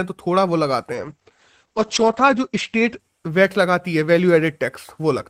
हैं तो थोड़ा वो लगाते हैं और चौथा जो स्टेट वेट लगाती है वैल्यू एडेड टैक्स वो